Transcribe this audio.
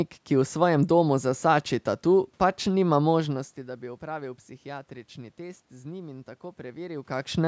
ki v svojem domu zasači tatu, pač nima možnosti, da bi opravil psihiatrični test z njim in tako preveril, kakšne